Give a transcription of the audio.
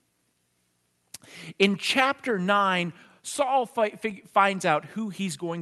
in chapter 9, Saul fi- finds out who he's going